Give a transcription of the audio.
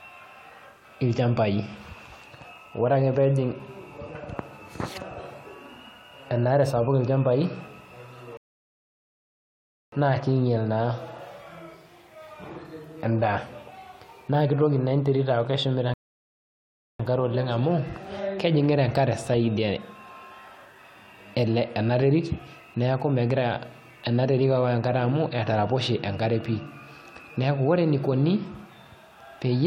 ilchambai. Ore ake pejing' enaare sapuk ilchambai, naa kinyal naa endaa. Na kitoki ne enterit aku keshumita enkare oleng amu, kejing'ita enkare saidi ena terit, neeku megira enaterit aok enkare amu, etaraposhe enkare pi. Neeku ore enikoni, peyie